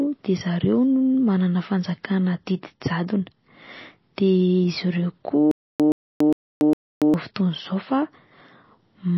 de zareo no manana fanjakana didy jadona, de izy ireo koa fotoana izao fa